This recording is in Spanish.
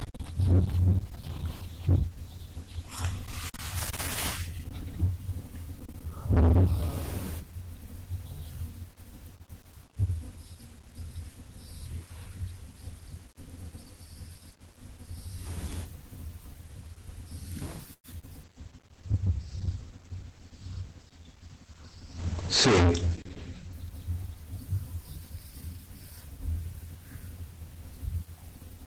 Sí.